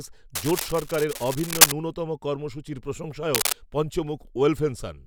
জোট সরকারের অভিন্ন ন্যূনতম কর্মসূচির প্রশংসায়ও, পঞ্চমুখ, ওলফেনসন